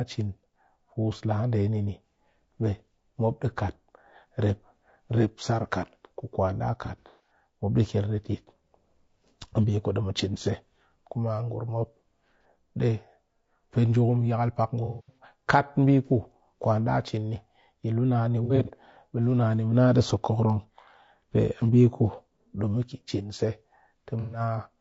cin pus la nde ni ni ku dɨ kɨ ɓe da cin be mop dɨ kat sar kat ku kwan da kat mop dɨ keyl retyit a bi ku du mu cin se kuma ngurum mop dɨ pɨ njukum yakal pak ngurum kat mbi ku kwan da cin ni yi luu naan ni weet be mu naa luu naan ni dɨ so kokorong pe a mbi ku du cin se te